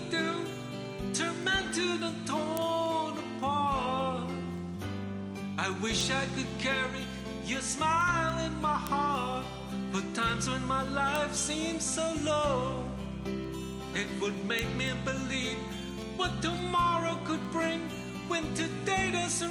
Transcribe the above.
do? Turn to the torn apart. I wish I could carry your smile in my heart. But times when my life seems so low, it would make me believe what tomorrow could bring when today doesn't